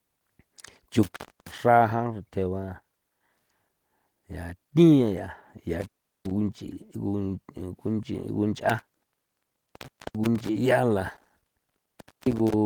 xra jan xritegua ya thia ya yati gunch gun gunch gunch'a yala